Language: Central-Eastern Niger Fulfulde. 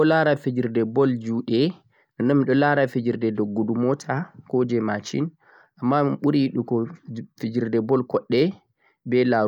lara fijirde ball koɗɗe, ball juɗe, duggudu mota koh je machine, amma mi ɓuri yiɗugo